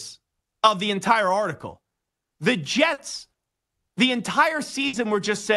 of the entire article. The Jets the entire season were just